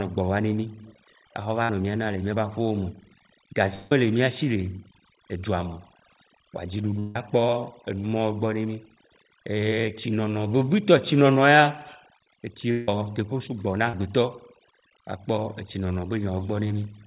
ne agbava nɔ gbɔ va ne mì axɔ va nɔ mì nam le mìa ba ƒewo me. gaze mele mìasi le edzua me o kpoa dziɖuɖua ya kpɔ enumɔwo gbɔ ne mì. Etsinono, vevitɔ etsinono ya, etsi xɔ teƒe sugbɔ na gbetɔ, woakpɔ etsinono be nyawo gbɔ ne mì